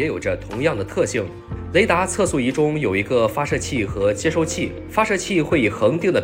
也有着同样的特性。雷达测速仪中有一个发射器和接收器，发射器会以恒定的